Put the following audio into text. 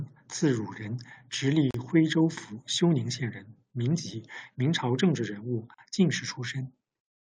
，字汝仁，直隶徽州府休宁县人，民籍，明朝政治人物、进士出身。